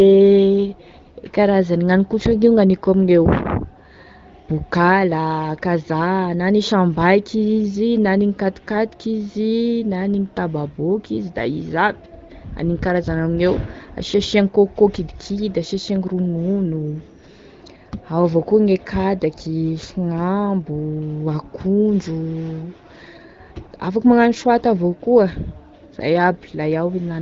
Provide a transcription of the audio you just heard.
e karazane gn'hanin-kotragny io e aniko amigneo: bokala, kazaha, na aniny sambaiky izy na aniny katokatoky izy na aniny tababoaky izy da izy aby, haniny karazany amigneo, asisiagny kôkô kidikidy da asisiagny ronono izy, ao avao koa gne kadaky soagnambo, akondro, afaky magnano sohata avao koa, zay aby la iaho e nanagny